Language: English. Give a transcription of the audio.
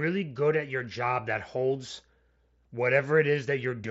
really good at your job that holds whatever it is that you're doing